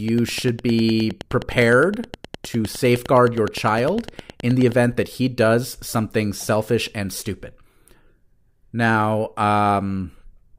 you should be prepared to safeguard your child in the event that he does something selfish and stupid. Now, um,